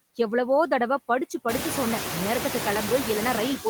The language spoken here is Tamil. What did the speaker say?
எவ்வளோ தடவ படுச்சு படுச்சு சொன்னேன் நேரத்துக்கு கிளம்பு இல்லெனா ரயில்